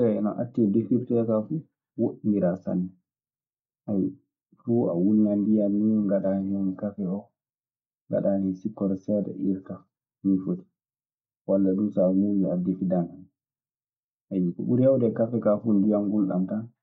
e no attee defirtee kaa fuu woɗɗondiraa sanne. fuu a wulnan ndiyan nii, ngaɗaa hen kafe oo, ngaɗaa hen sikkoro seeɗa, iirkaa. Nii foti. Walla duu so a muuyii a defidan hen. ko ɓuri heewde e kafe kaa fuu ndiyan ngulɗan tan